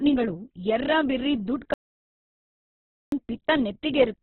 ಕಂಪ್ನಿಗಳು ಯರ್ರಾಬಿರ್ರಿ ದುಡ್ಡ್ ನಂಗ್ ಪಿತ್ತ ನೆತ್ತಿಗೇರುತ್ತೆ.